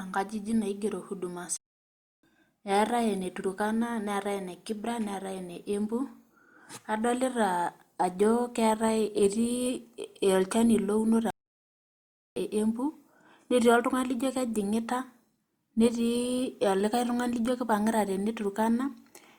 inkajijik naigero huduma eetae ene tukana neetae ene kibraa neetae ene embu. Adolita Ajo etii olchani louno e embu netii oltungani laijio kejigita netii olikae tungani laajio keipagita teneturkana